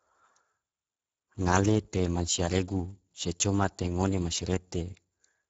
ngale te mansia regu se coma te ngone masirete.